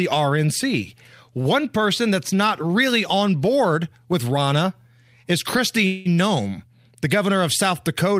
the RNC. One person that's not really on board with Ronna is Kristi Noem, the governor of South Dakota.